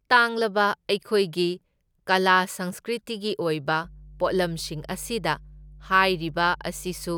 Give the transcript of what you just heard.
ꯇꯥꯡꯂꯕ ꯑꯩꯈꯣꯏꯒꯤ ꯀꯂꯥ ꯁꯪꯁꯀ꯭ꯔꯤꯇꯤꯒꯤ ꯑꯣꯏꯕ ꯄꯣꯠꯂꯝꯁꯤꯡ ꯑꯁꯤꯗ ꯍꯥꯏꯔꯤꯕ ꯑꯁꯤꯁꯨ